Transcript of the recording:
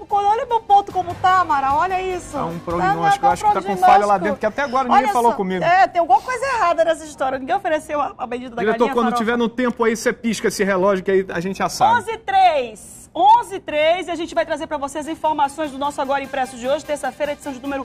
olha meu ponto como tá, Mara. Olha isso. É um tá, prognóstico. Eu acho que tá com falha lá dentro, que até agora ninguém falou comigo. É, tem alguma coisa errada nessa história. Ninguém ofereceu a medida da Diretor, galinha quando tiver no tempo aí, você pisca esse relógio que aí a gente assaga. 11 e 3. 11 3 e a gente vai trazer para vocês informações do nosso Agora Impresso de hoje, terça-feira, edição de número